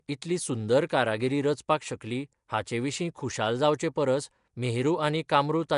इतली सुंदर कारागिरी रचपाक शकली हाचेविशीं खुशाल जावचे परस मेहरू आनी कामरू